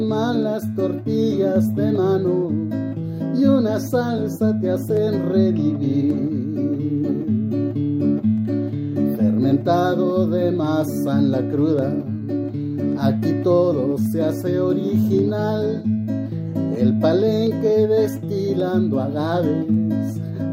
comal las tortillas de mano y una salsa te hacen revivir. Fermentado de masa en la cruda, aquí todo se hace original. El palenque destilando agaves